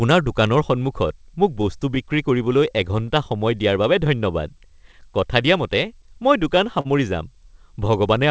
আপোনাৰ দোকানৰ সন্মুখত মোক বস্তু বিক্ৰী কৰিবলৈ এঘণ্টা সময় দিয়াৰ বাবে ধন্যবাদ। কথা দিয়া মতে মই দোকান সামৰি যাম, ভগৱানে